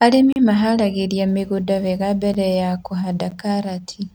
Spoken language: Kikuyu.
Arĩmi maharagĩrĩria mĩgũnda wega mbere ya kũhanda karati